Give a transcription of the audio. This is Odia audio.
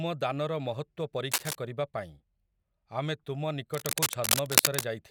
ଦାନର ମହତ୍ତ୍ୱ ପରୀକ୍ଷା କରିବା ପାଇଁ, ଆମେ ତୁମ ନିକଟକୁ ଛଦ୍ମବେଶରେ ଯାଇଥିଲୁ